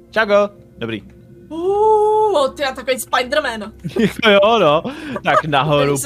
Čago, dobrý. Uh wow, ty já takový Spiderman. jako jo, no. Tak nahoru. jsem